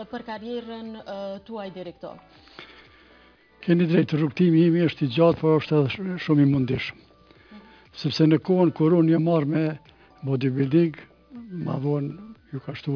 për karjerën tuaj direktor. Keni drejtë rukëtimi imi është i gjatë, por është edhe shumë i mundishëm. Sëpse në kohën kur unë një marë me bodybuilding, ma dhonë ju ka shtuë